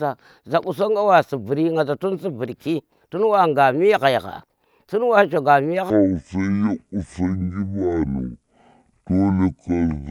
qusongo wa sibir nha za tun sibirki tun wa gha me ghai gha tun wa shoga me hausa ye qusangi mba nu dole ku ziza